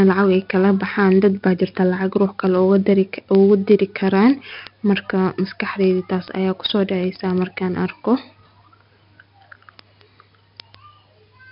ay lacag kala baxaan dad baa jira lacag rux kale oogu diri karaan marka maskax deyda taas ayaa kusodheceyaa markaan arko